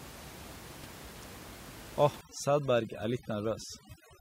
Åh, Sædberg er litt nervøs.